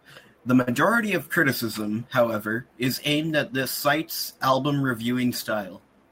The majority of criticism, however, is aimed at the site's album reviewing style.